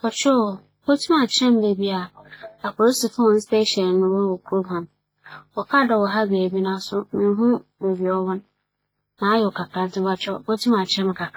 Morohwehwɛ bea aporisifo wͻwͻ na mesanee fir kaar mu no, asɛm a wͻkaa kyerɛ me nye dɛ me mbra m'enyim nna Nyame n'adom mebehyia wo yi. Obi abɛfa m'adze seseiara na adze no ͻsom mo bo na ͻwͻ dɛ mokͻbͻ amandzɛɛ ntsi meserɛ wo kyerɛ me kwan na annyɛ a adze no a